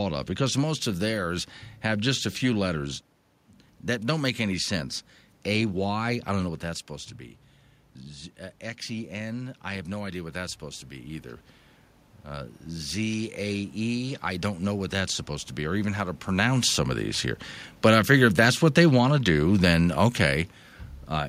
of because most of theirs have just a few letters that don't make any sense. A Y, I don't know what that's supposed to be. Uh, X E N, I have no idea what that's supposed to be either. Uh, Z A E, I don't know what that's supposed to be or even how to pronounce some of these here. But I figure if that's what they want to do, then okay. Uh,